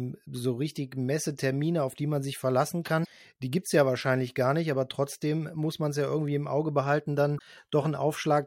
ähm, so richtig Messetermine, auf die man sich verlassen kann. Die gibt es ja wahrscheinlich gar nicht, aber trotzdem muss man es ja irgendwie im Auge behalten, dann doch einen Aufschlag